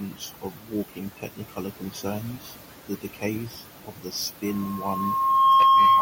of walking technicolor concerns the decays of the spin-one